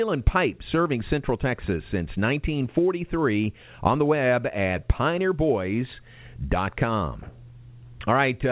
and Pipe, serving Central Texas since 1943 on the web at pioneerboys.com. All right,